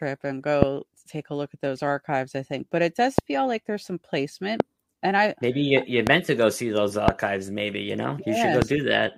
trip and go take a look at those archives. I think, but it does feel like there's some placement and I maybe you, you meant to go see those archives. Maybe you know you yes, should go do that.